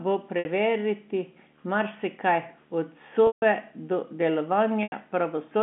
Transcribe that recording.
bo prevetriti marsikaj, od Sove do delovanja pravosodnega